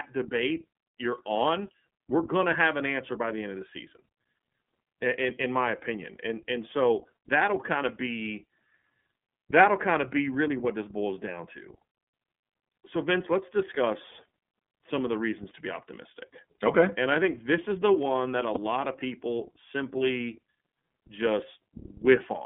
debate you're on, we're going to have an answer by the end of the season. In, in my opinion. And and so that'll kind of be that'll kind of be really what this boils down to so, Vince, let's discuss some of the reasons to be optimistic. Okay. And I think this is the one that a lot of people simply just whiff